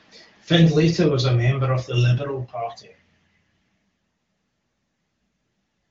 Findlater was a member of the Liberal Party.